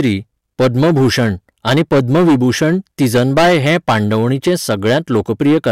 पद्मभूषण, आनी पद्मविभूषण तीजनबाय हें पांडवणीचे सगळ्यांत लोकप्रिय